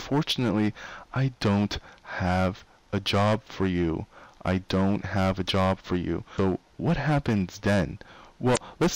unfortunately I don't have a job for you I don't have a job for you so what happens then well let's